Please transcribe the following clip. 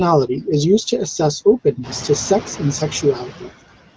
personality is used to assess openness to sex and sexuality.